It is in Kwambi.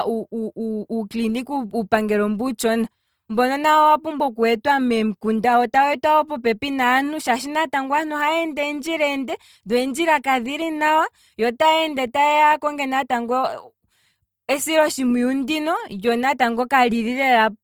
uuclinic uupangelo ngaa mbu uutshona, mbono nawo owa pumbwa okweetwa momikunda wo tawu etwa ne popepi naantu, shaashi natango aantu ohaya ende eendjila eende, dho eendjila kadhili nawa, yo otaya ende natango taye ya yakonge esilo tshimpuyu ndino, lyo natango ka lili lela